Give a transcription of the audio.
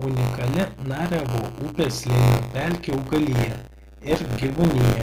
unikali Narevo upės slėnio pelkių augalija ir gyvūnija.